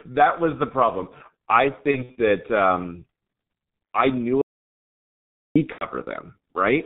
that was the problem. I think that um, I knew cover them, right?